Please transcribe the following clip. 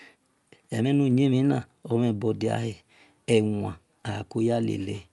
emhenuyimhina ewa ekoya lele